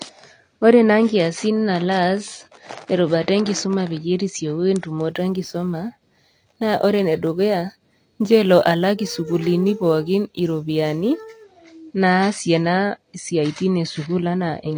Ore na nkiasin nalo as enkirubata enkisuma peyie esioyi entumoto enkisuma na ore enedukuya ncho elo alak sukuulini pookin iropiyiani naasie na siatinil esukul anaa